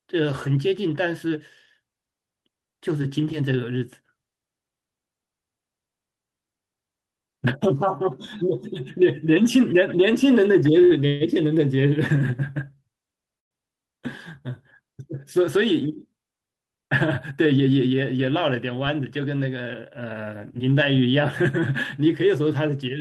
呃很接近，但是就是今天这个日子，年年年轻年年轻人的节日，年轻人的节日。所所以对，也也也也绕了点弯子，就跟那个呃林黛玉一样，你可以说她是节